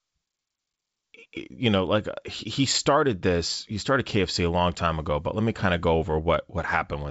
you know like he started this he started KFC a long time ago but let me kind of go over what what happened